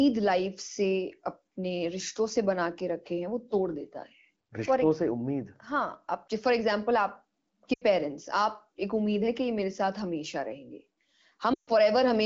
life से अपने रिश्तों से बना के रखे हैं वो तोड़ देता है रिश्तों से उम्मीद हाँ आप फॉर एग्जाम्पल आपके पेरेंट्स आप एक उम्मीद है कि ये मेरे साथ हमेशा रहेंगे हम फॉर हमेशा